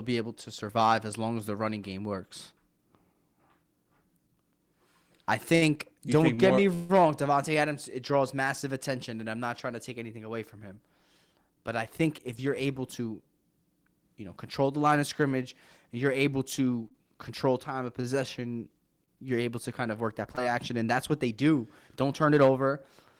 be able to survive as long as the running game works. I think. You don't think get more- me wrong, Davante Adams it draws massive attention, and I'm not trying to take anything away from him. But I think if you're able to, you know, control the line of scrimmage, you're able to control time of possession, you're able to kind of work that play action, and that's what they do. Don't turn it over.